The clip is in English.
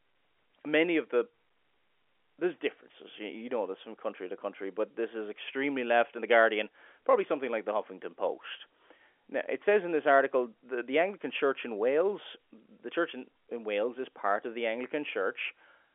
many of the there's differences. You know this from country to country, but this is extremely left in The Guardian, probably something like the Huffington Post. Now, it says in this article the, the Anglican Church in Wales, the church in, in Wales is part of the Anglican Church,